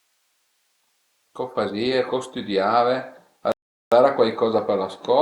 Co fazìe? Co stüdiave? Al era cuaicoza për la scola